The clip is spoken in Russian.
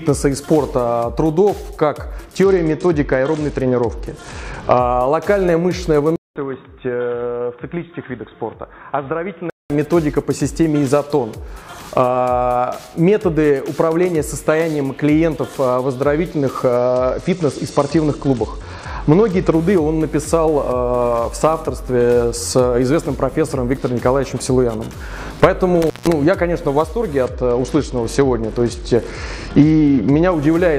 фитнеса и спорта трудов, как теория, методика аэробной тренировки, а, локальная мышечная выносливость э, в циклических видах спорта, оздоровительная методика по системе изотон, а, методы управления состоянием клиентов а, в оздоровительных фитнес и спортивных клубах – Многие труды он написал э, в соавторстве с известным профессором Виктором Николаевичем Силуяном. Поэтому ну, я, конечно, в восторге от э, услышанного сегодня. То есть, э, и меня удивляет,